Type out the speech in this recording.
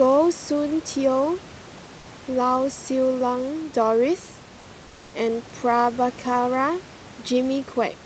Goh Soon Tioe Lau Siew Lang Doris and Prabhakara Jimmy Quek